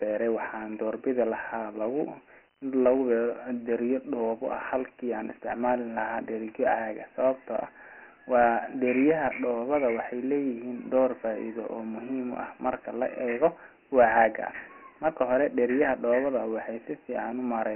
beeray, waxaan doorbidi lahaa in lagu beero dheryo dhoobo ah halkii laga isticmaali lahaa dheryo caag ah, sababtoo ah dheryaha dhoobada ah waxay leeyihiin dhowr faa’iido oo muhiim ah marka loo eego kuwa caagga ah. Marka hore, dheryaha dhoobada ah waxay si fiican u